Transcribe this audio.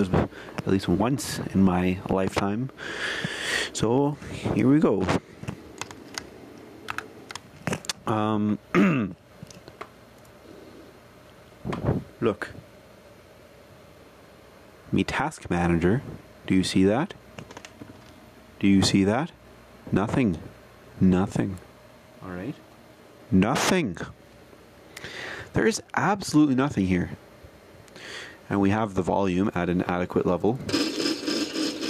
this at least once in my lifetime. So here we go. Um, look. Me task manager. Do you see that? Do you see that? Nothing. Nothing. All right. Nothing. There is absolutely nothing here. And we have the volume at an adequate level.